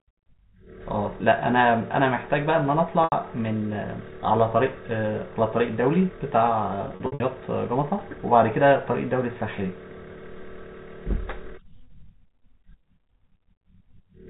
اه لا انا انا محتاج بقى ان انا اطلع من آه، على طريق آه، على الطريق الدولي بتاع دمياط آه، جمصه وبعد كده الطريق الدولي الساحلي